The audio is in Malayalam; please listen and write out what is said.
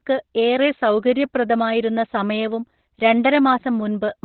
ഏറെ സൗകര്യപ്രദമായിരുന്ന സമയവും രണ്ടരമാസം മുൻപ്